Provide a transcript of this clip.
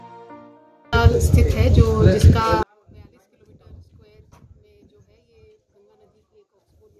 भोपाल स्थित है जो जिसका बयालीस किलोमीटर स्क्वायर में जो है ये गंगा नदी की एक ऑक्सफोर्ड